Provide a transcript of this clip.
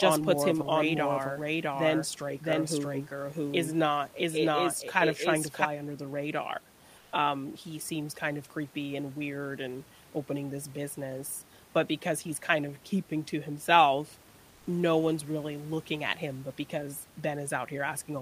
just puts him on more of a radar than Straker, who is not is kind of trying to fly under the radar. Um, he seems kind of creepy and weird and opening this business, but because he's kind of keeping to himself, no one's really looking at him. But because Ben is out here asking all